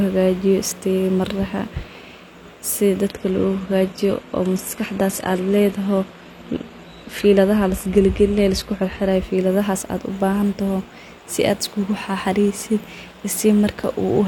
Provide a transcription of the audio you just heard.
lohagajiyo stimaraha, sida dadka luhagajiyo oo maskaxdas ad ledaho, filidaha lisgalgalinayo ad ubahanto ,